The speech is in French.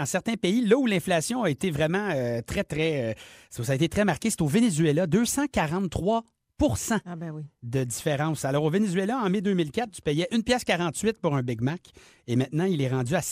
certains pays. Là où l'inflation a été vraiment euh, très, très. Euh, ça a été très marqué, c'est au Venezuela, 243 ah, ben de différence. Alors, au Venezuela, en mai 2004, tu payais 48 pour un Big Mac et maintenant, il est rendu à